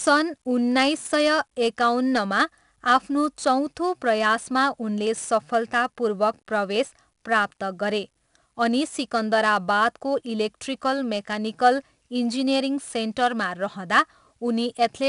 सन् उन्नाइस सय एकाउन्नमा आफ्नो चौथो प्रयासमा उनले सफलतापूर्वक प्रवेश प्राप्त गरे अनि सिकन्दराबादको इलेक्ट्रिकल मेकानिकल इन्जिनियरिङ सेन्टरमा रहँदा उनी